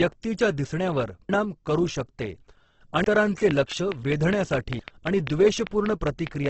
व्यक्तीच्या दिसण्यावर परिणाम करू शकते आणि इतरांचे लक्ष वेधण्यासाठी आणि द्वेषपूर्ण